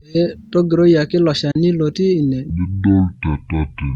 eeh tongiroi ake Ilo shani lotii ine nidol te tatene